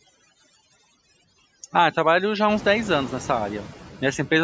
Ah, eu trabalho já há uns 10 anos nessa área. Nessa empresa